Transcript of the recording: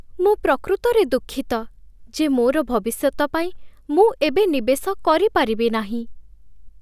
ମୁଁ ପ୍ରକୃତରେ ଦୁଃଖିତ ଯେ ମୋର ଭବିଷ୍ୟତ ପାଇଁ ମୁଁ ଏବେ ନିବେଶ କରିପାରିବି ନାହିଁ।